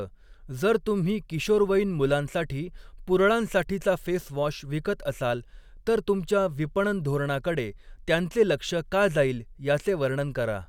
जर तुम्ही किशोरवयीन मुलांसाठी पुरळांसाठीचा फेस वॉश विकत असाल, तर तुमच्या विपणन धोरणाकडे त्यांचे लक्ष का जाईल याचे वर्णन करा.